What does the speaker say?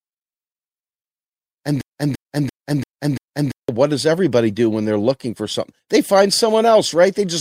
and all what does everybody do when they're looking for something they find someone else right they just